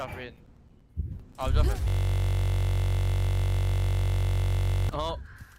jump, Rin. Up jump and thief. Oh.